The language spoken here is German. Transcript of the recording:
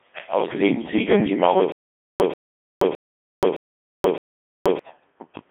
Aus Lehmziegeln gemauerte entdeckt.